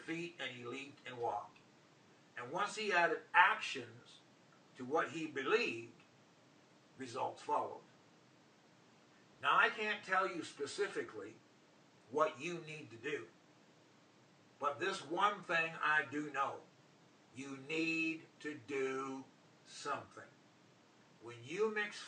feet, and he leaped and walked. And once he added actions to what he believed, results followed. Now, I can't tell you specifically what you need to do, but this one thing I do know. You need to do something. When you mix